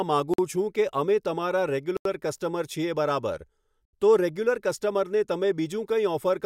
માગું છે કે અમે તમારા રેગ્યુલર કસ્ટમર છીએ બરાબર તો રેગ્યુલર કસ્ટમરને તમે બીજું કંઈ ઑફર